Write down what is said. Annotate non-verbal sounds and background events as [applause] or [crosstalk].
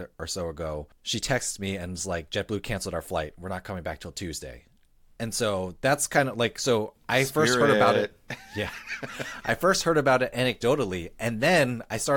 or so ago she texts me and is like jetblue canceled our flight we're not coming back till tuesday and so that's kind of like so I Spirit. first heard about it. [laughs] Yeah. I first heard about it anecdotally and then I started